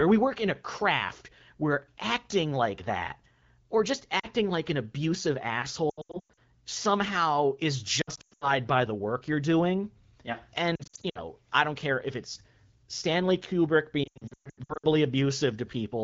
or we work in a craft where acting like that or just acting like an abusive asshole somehow is justified by the work you're doing yeah. And, you know, I don't care if it's Stanley Kubrick being ver- verbally abusive to people